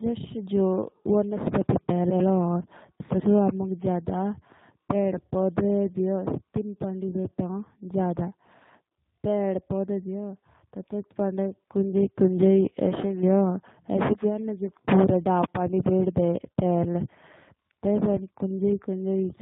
जो वनस्पति तेल हो एसईओ अमुक पेड फोटो से ही मिलो या टेटुक गडनोक के एक एपीडे विदे हो। वनस्पति तेल